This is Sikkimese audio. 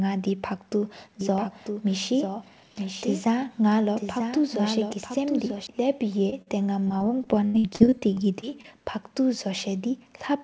ཨོ་དེ་ཕྱ་ཏེ་གི་ནག་ལོ་ཕག་ཏུ་གོ་མེད་ཤེ། དེ་བཟང་ནག་ཏ་ཕག་ཏུ་བཞེས་གི་སེམས་དེ་ལྷབ་ཧེ། ཏཱ་ནག་མཧོང་པ་ན་གུ་ཏེ་གི་ཕག་ཏུ་བཞེས་དེ་ལྷབ་ར་ལྷབ་སེ།